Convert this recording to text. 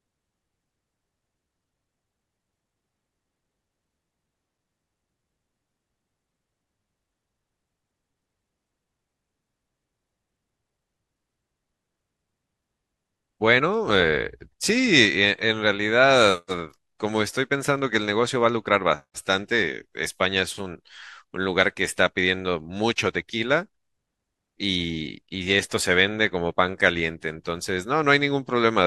Bueno, eh, sí, e- en realidad, como estoy pensando que el negocio va a lucrar bastante, España es un, un lugar que está pidiendo mucho tequila y, y esto se vende como pan caliente. Entonces, no, no hay ningún problema.